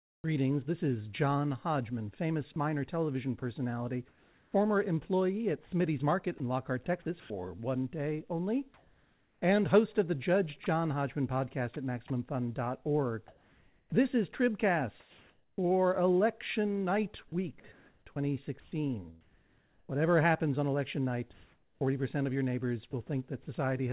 Greetings. This is John Hodgman, famous minor television personality, former employee at Smitty's Market in Lockhart, Texas for one day only, and host of the Judge John Hodgman podcast at MaximumFun.org. This is Tribcast for Election Night Week 2016. Whatever happens on election night, 40% of your neighbors will think that society